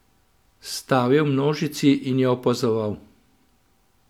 Stal je v množici in jo opazoval.